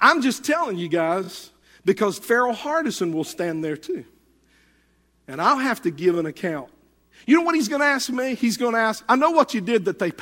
I'm just telling you guys because Farrell Hardison will stand there too. And I'll have to give an account. You know what he's going to ask me? He's going to ask, I know what you did that they